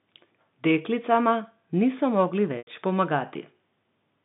Deklicama niso mogli več pomagati.